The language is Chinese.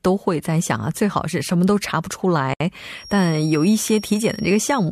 都会在想啊，最好是什么都查不出来。但有一些体检的这个项目